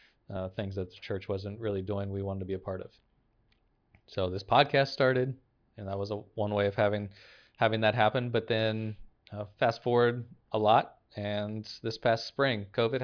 uh, things that the church wasn't really doing. We wanted to be a part of. So this podcast started, and that was a, one way of having having that happen. But then uh, fast forward a lot and this past spring, COVID